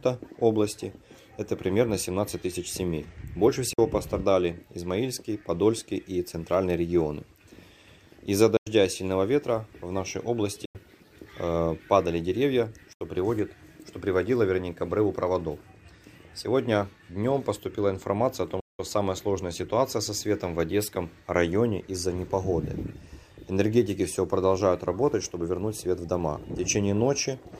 области. Это примерно 17 тысяч семей. Больше всего пострадали Измаильский, Подольский и Центральные регионы. Из-за дождя и сильного ветра в нашей области э, падали деревья, что приводит что приводило, вернее, к обрыву проводов. Сегодня днем поступила информация о том, самая сложная ситуация со светом в Одесском районе из-за непогоды. Энергетики все продолжают работать, чтобы вернуть свет в дома. В течение ночи